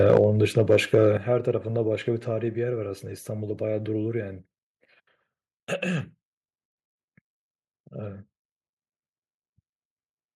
onun dışında başka her tarafında başka bir tarihi bir yer var aslında. İstanbul'da bayağı durulur yani. Evet.